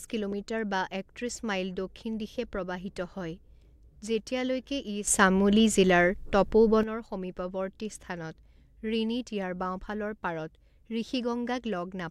kilometre বা একত্ৰিছ mile দক্ষিণদিশে প্ৰৱাহিত হয় যেতিয়ালৈকে ই চামোলি জিলাৰ তপৌবনৰ সমীপৱৰ্তী স্থানত ৰিনিত ইয়াৰ বাওঁফালৰ পাৰত ঋষিগংগাক লগ